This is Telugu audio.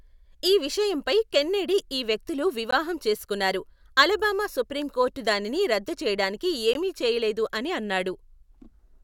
ఈ విషయంపై కెన్నెడీ ఈ వ్యక్తులు వివాహం చేసుకున్నారు, అలబామా సుప్రీం కోర్ట్ దానిని రద్దు చేయడానికి ఏమీ చేయలేదు అని అన్నాడు, .